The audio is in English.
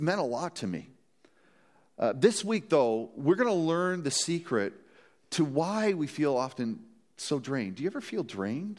meant a lot to me. Uh, this week, though, we're going to learn the secret to why we feel often so drained. Do you ever feel drained?